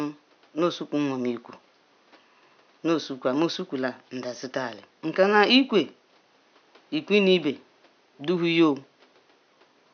Iku nosoku mesukwla ndazida eli nkana Ikwe Iku nu ibe ndowuyoo